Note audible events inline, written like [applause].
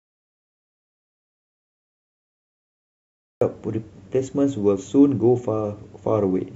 product [unintelligible] placements will soon go far far away